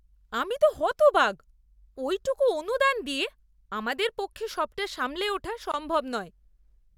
আমি তো হতবাক! ওইটুকু অনুদান দিয়ে আমাদের পক্ষে সবটা সামলে ওঠা সম্ভব নয়।